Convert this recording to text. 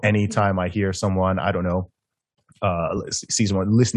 anytime I hear someone, I don't know, uh, season someone listening